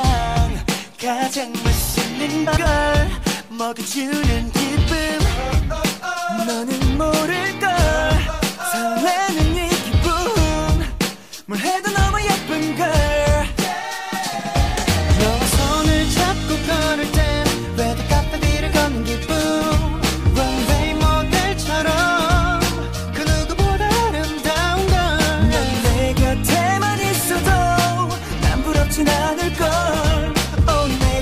가장 맛있는 걸 먹여주는 기쁨 너는 모를 걸 사랑하는 이 기쁨 뭘 해도 너무 예쁜 걸